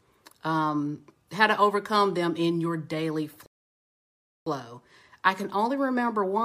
um, how to overcome them in your daily flow. I can only remember